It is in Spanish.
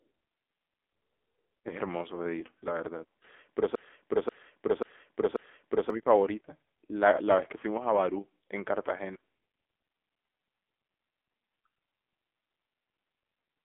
Es hermoso de ir, la verdad. Pero ¿sabes mi favorita. La, la vez que fuimos a Barú, en Cartagena.